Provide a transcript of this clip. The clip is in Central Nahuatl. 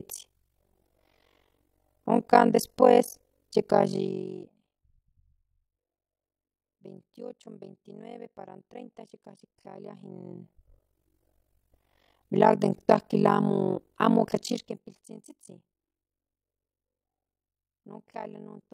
onka después yeka ni veintiocho veintinueve para in trenta yu kasi tlalia ni melahuak tua amo tlaziske in piltonzhizhin non tlalia non